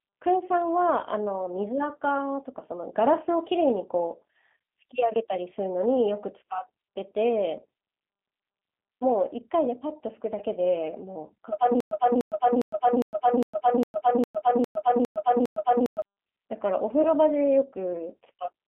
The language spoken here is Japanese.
クエン酸は、あの、水垢とか、そのガラスをきれいにこう、拭き上げたりするのによく使ってて、もう一回でパッと拭くだけでもう鏡だからお風呂場でよく使っ